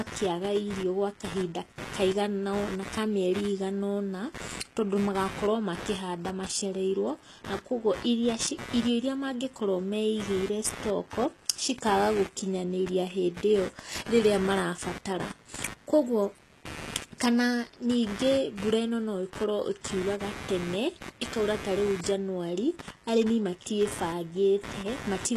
makĩaga irio gwa kahinda kaigana, ka mĩeri ĩiganaona, tondũ magakorwo makĩhanda macereirwo, nakoguo irio iria mangĩkorwo meigĩire stock, cikaga gũkinyanĩria hĩndĩ ĩyo rĩrĩa marabatara. Koguo, kana ningĩ mbura ĩno no, ĩkorwo ĩkiura gatene, ĩkaura tarĩu njanuari, arĩmi matiĩbangĩte, matirĩ